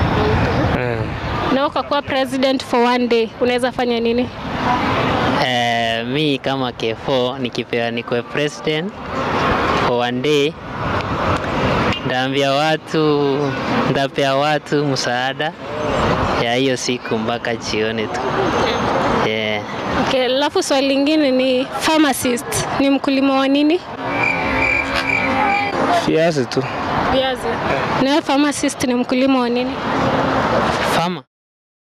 mm. Na ukakuwa president for one day unaweza fanya nini? Eh, mi kama K4 nikipewa nikuwe president for one day, ndaambia watu, ndapea watu msaada ya hiyo siku mpaka jioni tu yeah. Okay, alafu swali lingine ni pharmacist ni mkulima wa nini? Viazi tu. Viazi. Na pharmacist ni mkulima wa nini? Fama?